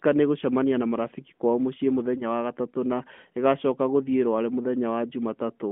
Tusker nĩ ĩgũcemania na Marafiki kwao mũciĩ mũthenya wa Gatatu na ĩgacoka gũthiĩ Rware mũthenya wa Jumatatu.